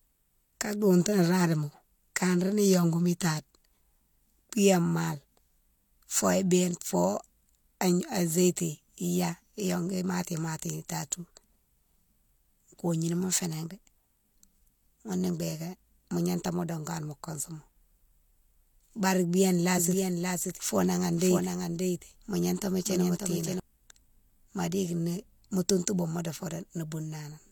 ka dountou radjima, kanra ni yongouma itade. fo béne fo, a géti, igna yongou mati mati tade tou. Kognilima fénan dé ghounné bigué mo gnata mo dokane mo kousouma, bare biran lasiti fonan a déti mo gnata mo djini mo tiné, ma dékini mo tountou bouma di fodo no bounano